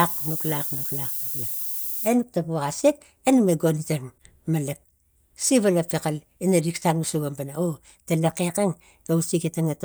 iak- nuk iak- nuk iakenuk tapux asiak enuk me goni ta malak siva epexai ing rik sang usigom pana o to laxex ang ga usigi ta etok